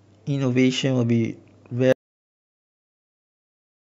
innovation will be very